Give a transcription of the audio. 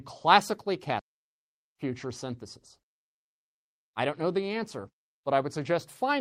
classically Catholic future synthesis? I don't know the answer, but I would suggest finding